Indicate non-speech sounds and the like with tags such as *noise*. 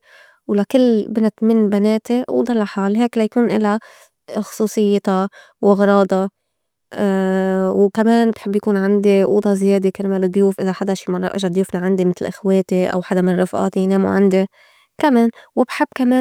ولا كل بنت من بناتي أوضى لا حال هيك لا يكون إلا خصوصيّتا وغراضا، *hesitation* وكمان بحب يكون عندي أوضى زيادة كرمال الضيوف إذا حدا شي مرّة إجا ضيوف لا عندي متل إخواتي أو حدا من رفئاتي ينامو عندي كمان، وبحب كمان